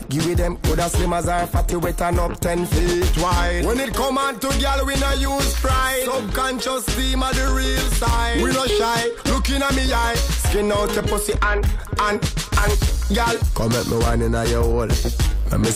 Give it them coulda slim as her fatty wet and up ten feet wide. When it come on to gal, we not use pride. Subkonshus team of the real side. We not shy. Looking at me eye, skin out your pussy and and and gal. Come at me wine inna your hole. Let me